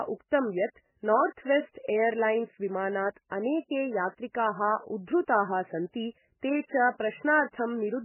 उक्तं यत् Northwest Airlines विमानात् अनेके यात्रिकाः उद्धृताः सन्ति, ते च प्रश्नार्थं